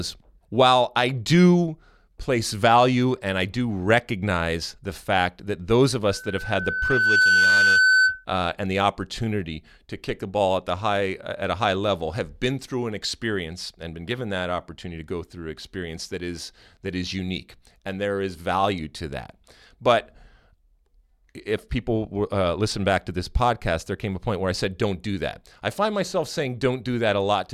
while I do place value and I do recognize the fact that those of us that have had the privilege and the honor uh, and the opportunity to kick a ball at the high uh, at a high level have been through an experience and been given that opportunity to go through experience that is that is unique and there is value to that but if people uh, listen back to this podcast, there came a point where I said, don't do that. I find myself saying, don't do that a lot to